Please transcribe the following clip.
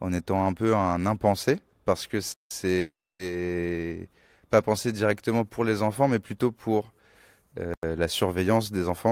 en étant un peu un impensé, parce que c'est pas pensé directement pour les enfants, mais plutôt pour euh, la surveillance des